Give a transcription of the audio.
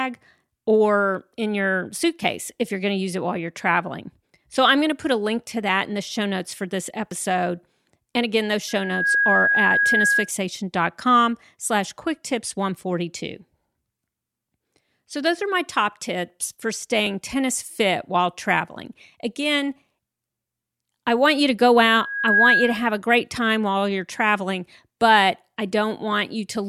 or in your suitcase if you're going to use it while you're traveling. So I'm going to put a link to that in the show notes for this episode. And again, those show notes are at tennisfixation.com slash quick tips 142. So those are my top tips for staying tennis fit while traveling. Again, I want you to go out. I want you to have a great time while you're traveling, but I don't want you to